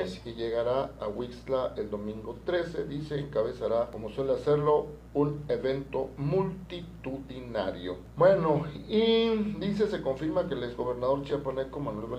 y llegará a Huixla el domingo 13, dice, encabezará, como suele hacerlo, un evento multitudinario. Bueno, y dice, se confirma que el exgobernador chiapaneco Manuel